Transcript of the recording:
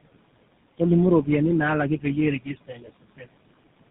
tolimu ropiyani nalaki peyie airegister nssf